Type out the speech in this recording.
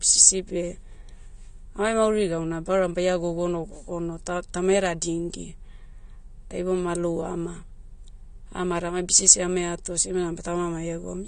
bisisi beh, amai mauri gauna beh auram baia gogo no gogo no ta- ta maeda dingi. Da ibouma alou ama. Ama da amai bisisi ame ato simena beh tamamai egoum